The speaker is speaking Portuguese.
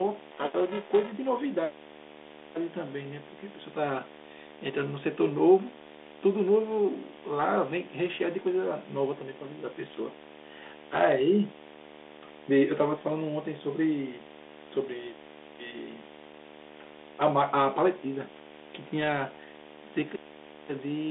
lotados de coisa e de novidade também, né? Porque a pessoa está entrando num setor novo, tudo novo lá vem recheado de coisa nova também para a vida da pessoa. Aí, vê, eu estava falando ontem sobre, sobre eh, a, ma- a paletiza, que tinha cerca de